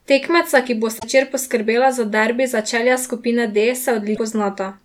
Tekmeca, ki bosta zvečer poskrbela za derbi začelja skupine D, se poznata.